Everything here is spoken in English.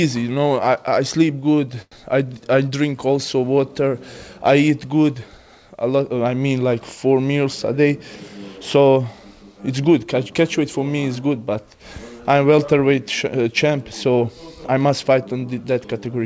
easy. You know, I, I sleep good. I, I drink also water. I eat good. A lot. I mean, like four meals a day. So, it's good. Catch, catch weight for me is good, but I'm welterweight uh, champ, so I must fight on that category.